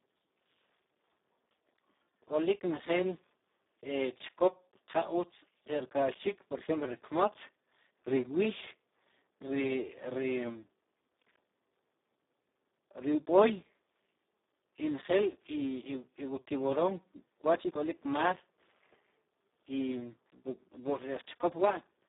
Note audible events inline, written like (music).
K'olik njel (hesitation) chkop qa utz rka'ixik por ejemplo ri kmatz ri wix ri, ri ub'oy i njel (hesitation) wu tiburon wa'chi' k'olik maar i wu nk'ej chkop wa'